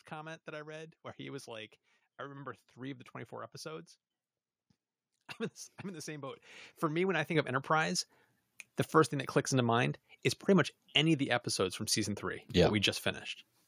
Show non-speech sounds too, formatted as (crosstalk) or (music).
comment that I read, where he was like, "I remember three of the twenty-four episodes." (laughs) I'm in, the, I'm in the same boat. For me, when I think of Enterprise, the first thing that clicks into mind is pretty much any of the episodes from season three yeah. that we just finished.